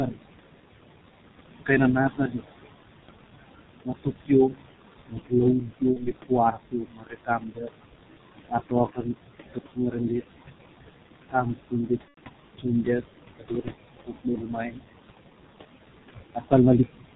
puar kiom arere kan diat apa warwar kating arin dit kam kiom diat kating lo rumai ap kal malik